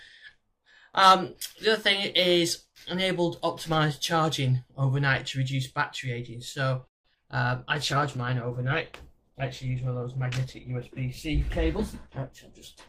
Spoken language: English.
Um, the other thing is enabled optimized charging overnight to reduce battery aging. So um, I charge mine overnight. I actually use one of those magnetic USB-C cables. Which I'm just